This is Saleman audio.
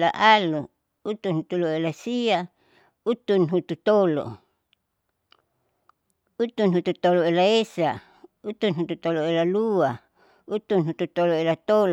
alu, utunhutuluaela sia, utunhututolo, utunhututoloela esa, utunhututoloela lua, utunhututoloela tolo,